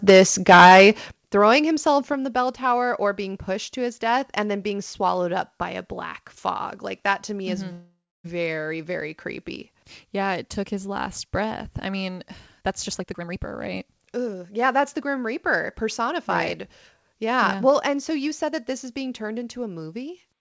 this guy throwing himself from the bell tower or being pushed to his death and then being swallowed up by a black fog. Like that to me mm-hmm. is very, very creepy. Yeah, it took his last breath. I mean, that's just like the Grim Reaper, right? Ugh, yeah, that's the Grim Reaper personified. Right. Yeah. yeah. Well, and so you said that this is being turned into a movie?